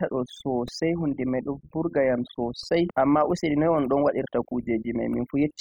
ɗo soosay huunde may ɗo burgayam soosay, ammaan useni noy on waɗirta kuujeeeji may min fu yecce